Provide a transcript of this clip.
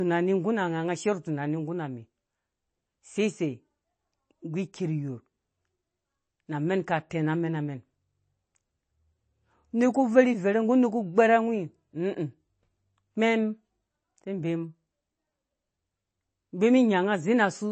tunaningguna nga nga shia tonu tunani nggu na mi sisei nggu ker iyɔrh na mɛm ka tɛng na mɛna mɛn nerh ku verhi verhe nggu nerh ku gbɛrawii ĩĩ kpɛ̃m si be mum beminyanga zĩ na